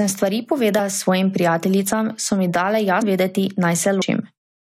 sem stvari povedala svojim prijateljicam, so mi dale jasno vedeti, naj se ločim.